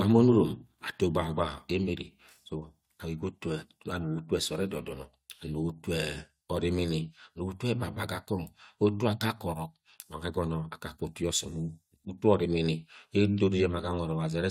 gova ma onuom ato gbahagbaha. Emere se, angu-eguten onungo utu-ne sọọd edo dọmo anugo utme. Orimini anugo utu-e ebaba gakong utu akake orọk numgo ogomo utu ye oson umu. Utu orimimi